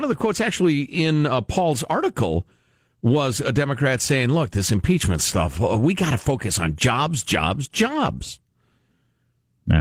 of the quotes actually in uh, Paul's article was a Democrat saying, look, this impeachment stuff, uh, we got to focus on jobs, jobs, jobs. Yeah,